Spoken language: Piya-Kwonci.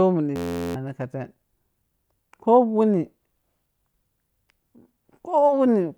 who mun defo yawani kafen ko wani uh